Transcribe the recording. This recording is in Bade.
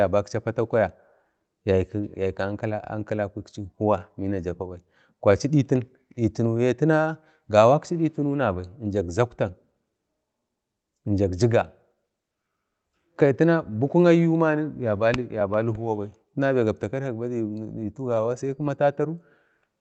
yabaksi apata kwaya yaykwi ankal a gaksi huwa bina japa bai, kwaci Ditin, ditinuyi tana gawakchi ditinu nabai jak Zauktak, jak Jiga, kaitina Buku mani yabali huwan bai tina be gabtu adkak badai sai kima Tataru,